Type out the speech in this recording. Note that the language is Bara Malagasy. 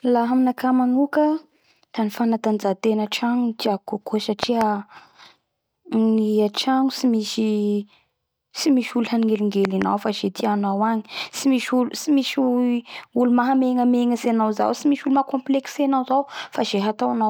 La aminaha manoka da ny fanatanjahatena atragno ny tiako kokoa satria ny atragno tsy misy tsy misy olo hanelingely anao fa ze tianao agny tsy misy olo tsy misy olo mahamengnamengatsy anao zao tsy misy olo maha complexe anao zao fa ze hataonao